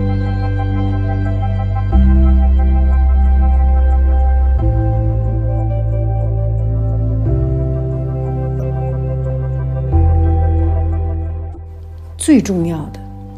最重要的